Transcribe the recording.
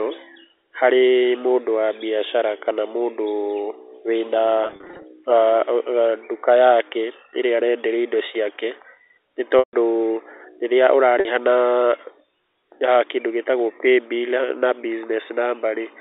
harĩ mũndũ wa biacara kana mũndũ wĩna, ga nduka yake ĩrĩa arenderia indo ciake, nĩtondũ, rĩrĩa ũrarĩha na kĩndũ gĩtagwo paybill na business number